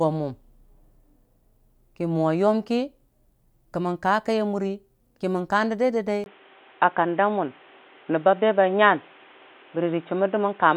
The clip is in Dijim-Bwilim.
mʊm ki mʊwa yomki kəmmən ka kai ya muri ki mən ka dədai- dədai a kan da nʊn nəbba be ba